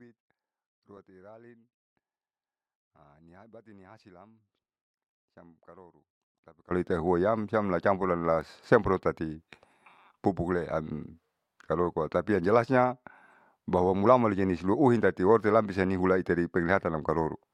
kalo itehoiam lacampur lasemprot tati pupukle am karoro koa tpi yang jelasnya bahwa mulaman jenis luurin tati wortelam bisaniulaiteri penglihatanam karoro.